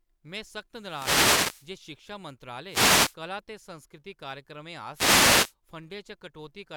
में सख्त नराज आं जे शिक्षा मंत्रालय कला ते संस्कृति कार्यक्रमें आस्तै फंडें च कटौती